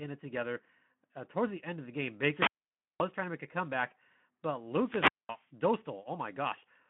in it together. Uh, towards the end of the game, trying to make a comeback, but Dostal, oh my gosh,